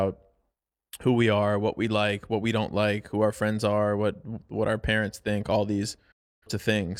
who we are, what we like, what we don't like, who our friends are, what what our parents think, all these of things.